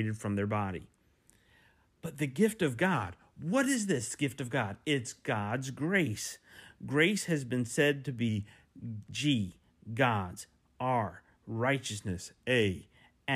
from their body. But the gift of God, what is this gift of God? It's God's grace. Grace has been said to be G, God's, R, righteousness, A,